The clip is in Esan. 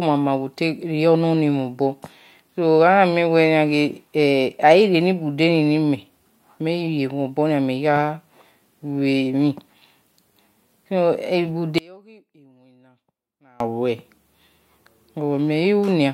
rien ibude ni ni-mhen, mawo ya lue mhen so ibude lue